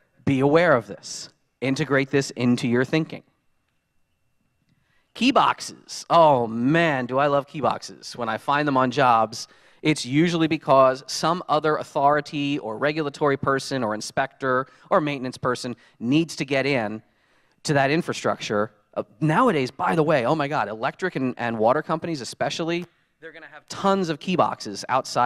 Be aware of this. Integrate this into your thinking. Key boxes. Oh man, do I love key boxes. When I find them on jobs, it's usually because some other authority or regulatory person or inspector or maintenance person needs to get in to that infrastructure. Uh, nowadays, by the way, oh my God, electric and, and water companies especially, they're going to have tons of key boxes outside